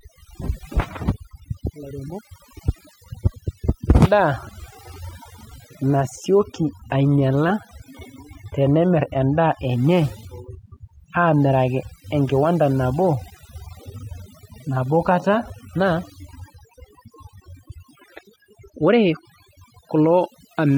ilairemok lendaa nasioki ainyiala tenemirr endaa enye amiraki enkiwanda nabo, nabo kata naa wore kulo